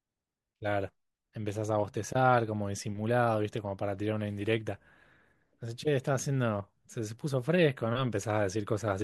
claro, empezás a bostezar, como disimulado, ¿viste? Como para tirar una indirecta. Entonces, che, está haciendo, se, se puso fresco, ¿no? Empezás a decir cosas así